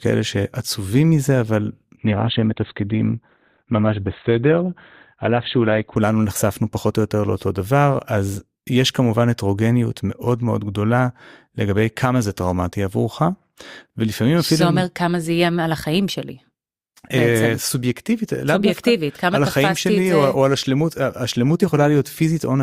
כאלה שעצובים מזה אבל נראה שהם מתפקדים ממש בסדר, על אף שאולי כולנו נחשפנו פחות או יותר לאותו דבר, אז יש כמובן הטרוגניות מאוד מאוד גדולה לגבי כמה זה טראומטי עבורך, ולפעמים אפילו... זה אומר כמה זה יהיה על החיים שלי. אה, סובייקטיבית, סובייקטיבית, כמה תפסתי את זה, על החיים שלי או, או על השלמות, אה, השלמות יכולה להיות פיזית או